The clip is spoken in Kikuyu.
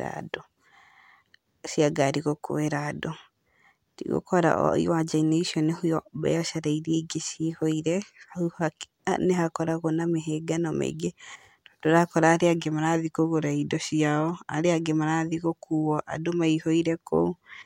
andũ tigũkorawo iwanja-inĩ icio nĩkuo mbiacara iria ingĩ ciothe cihũire, nĩhakoragwo na mĩhĩngano mĩingĩ. Ũrakora arĩa angĩ marathiĩ kũgũra indo ciao, arĩa angĩ marathiĩ gũkuo, andũ maihũire kũu,